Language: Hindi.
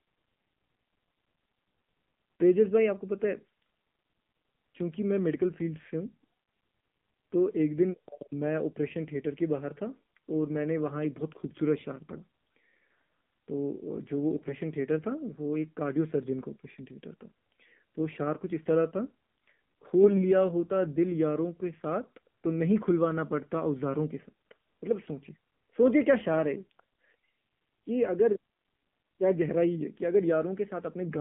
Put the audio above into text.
तेजस भाई आपको पता है चूंकि मैं मेडिकल फील्ड से हूँ तो एक दिन मैं ऑपरेशन थिएटर के बाहर था और मैंने वहाँ एक बहुत खूबसूरत शार पढ़ा तो जो वो ऑपरेशन थिएटर था वो एक कार्डियो सर्जन का ऑपरेशन थिएटर था तो शार कुछ इस तरह था खोल लिया होता दिल यारों के साथ तो नहीं खुलवाना पड़ता औजारों के साथ मतलब सोचिए सोचिए क्या शार है कि अगर क्या गहराई है कि अगर यारों के साथ अपने